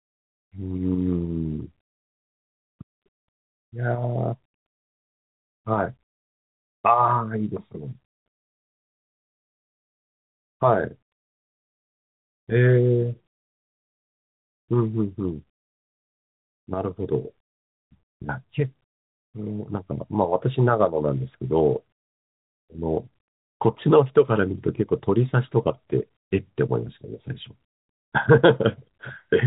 うーん。いやー、はい。ああ、いいですね。はい。ええうん、うん、うん。なるほど。いや、結構、なんか、まあ、私、長野なんですけど、あの、こっちの人から見ると結構鳥刺しとかって、えって思いましたね、最初。え、